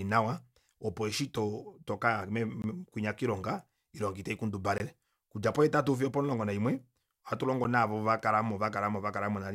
nawa opo eshi tokaya kwinya koilonga oilonga ita ikundubalele okudja po hetatu fiyo omulongo naimwe ohatulongo naavo vakalamo vakalamo vakalamo nale